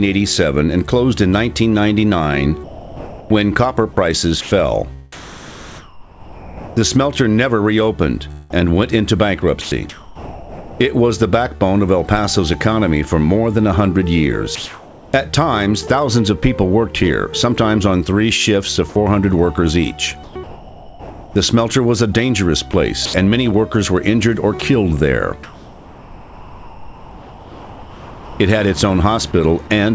1887 and closed in 1999 when copper prices fell. The smelter never reopened and went into bankruptcy. It was the backbone of El Paso's economy for more than 100 years. At times, thousands of people worked here, sometimes on three shifts of 400 workers each. The smelter was a dangerous place, and many workers were injured or killed there. It had its own hospital and